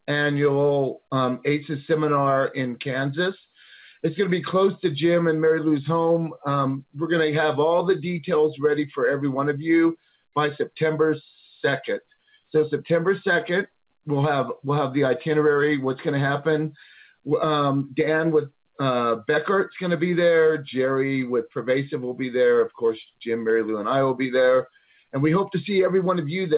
annual um, ACES seminar in Kansas. It's going to be close to Jim and Mary Lou's home. Um, we're going to have all the details ready for every one of you by September 2nd. So September 2nd, we'll have we'll have the itinerary, what's going to happen. Um, Dan with uh, Beckert's going to be there. Jerry with Pervasive will be there. Of course, Jim, Mary Lou, and I will be there. And we hope to see every one of you